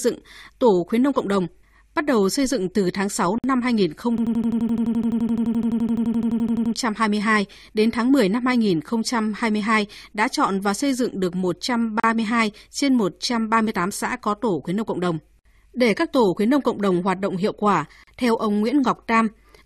dựng tổ khuyến nông cộng đồng, bắt đầu xây dựng từ tháng 6 năm 2022 đến tháng 10 năm 2022 đã chọn và xây dựng được 132 trên 138 xã có tổ khuyến nông cộng đồng. Để các tổ khuyến nông cộng đồng hoạt động hiệu quả, theo ông Nguyễn Ngọc Tam,